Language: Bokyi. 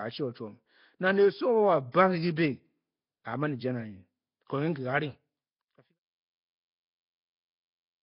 ca-chi chwom nang ne su ke waa bear ke kibe a morn ejan anyi ke ario kati ke re ng